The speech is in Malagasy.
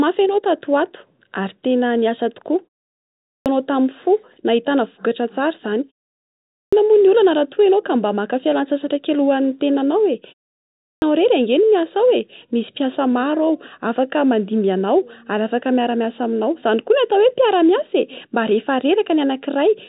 mafy enao tato ho ato ary tena niasa tokoa nataonao tamin'ny fo. Sady nahitana vokatra tsara izany. inona moa ny olana raha toa enao ka mba maka fialantsasatra kely ho an'ny tenanao e? enao irery ange no miasa ao e. Misy mpiasa maro ao, ary afaka mandimby anao, ary afaka miara-miasa aminao. Izany koa no atao hoe mpiara-miasa e mba refa reraka ny anakiray